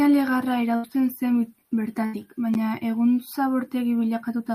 legarra erauzten zen bertatik, baina egun zabortegi bilakatuta